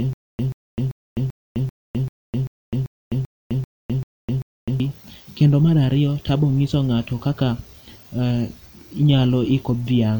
kendo mar ariyo to abo nyiso ng'ato kaka inyalo iko dhiang